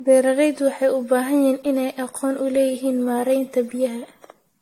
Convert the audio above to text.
Beeraleydu waxay u baahan yihiin inay aqoon u leeyihiin maareynta biyaha.